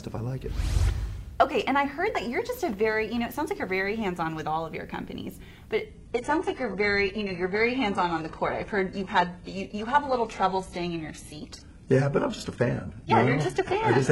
if I like it. Okay, and I heard that you're just a very, you know, it sounds like you're very hands-on with all of your companies, but it sounds like you're very, you know, you're very hands-on on the court. I've heard you've had, you, you have a little trouble staying in your seat. Yeah, but I'm just a fan. Yeah, you are just a fan. I just